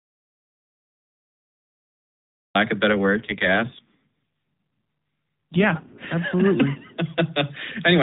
lack of better word, kick ass? Yeah, absolutely. anyway,